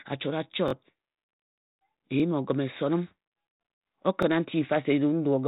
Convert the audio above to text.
achot achot, eyim ogim e so nime o kina nti mfa se o ji ogim,